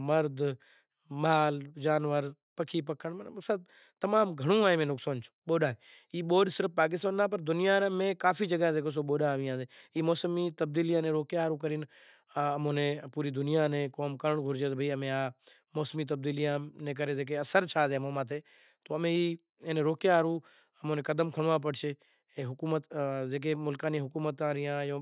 مرد مال جانور پکھی پکھنڑ تمام گنڑو نقصان ڈیدہو ای موسمی تبدیلی ناں روکنڑ ہاروں پوری دنیا نوں کام کرنڑ گھرجے موسمی تبدیلیاں نو روکنڑ ہاروں قدم کھنڑنڑا پڑشیں ان حکومت زکے بھی ملکاں نیں حکومتاں